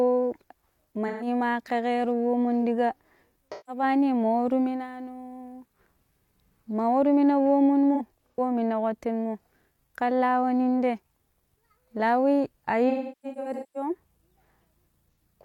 ma nin ma ka keero pomun dika kafani ma waro mina no ma waro mina wo muna mo wo ko mina kpattin mo kan lau nen de laui a yiishi riiyo riiyon